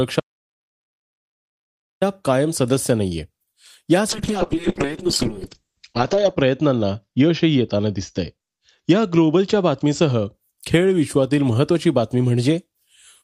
सुरक्षा अद्याप कायम सदस्य नाहीये यासाठी आपले प्रयत्न सुरू आहेत आता या प्रयत्नांना यशही येताना दिसतंय या ग्लोबलच्या बातमीसह खेळ विश्वातील महत्त्वाची बातमी म्हणजे